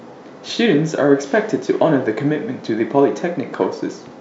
students are expected to honour the commitment to the polytechnic courses